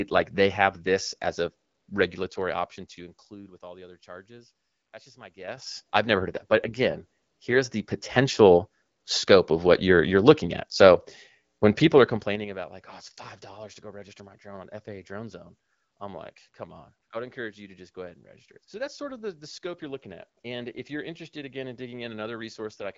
like they have this as a regulatory option to include with all the other charges. That's just my guess. I've never heard of that. But again, here's the potential scope of what you're you're looking at. So when people are complaining about like, oh, it's five dollars to go register my drone on FAA Drone Zone, I'm like, come on. I would encourage you to just go ahead and register. So that's sort of the, the scope you're looking at. And if you're interested again in digging in, another resource that I